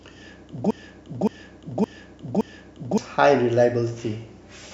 good high reliability